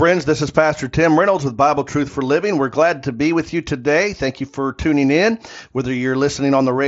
friends. This is Pastor Tim Reynolds with Bible Truth for Living. We're glad to be with you today. Thank you for tuning in, whether you're listening on the